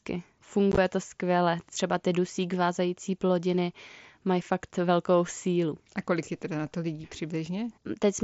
Funguje to skvěle. Třeba ty dusík vázající plodiny mají fakt velkou sílu. A kolik je teda na to lidí přibližně? Teď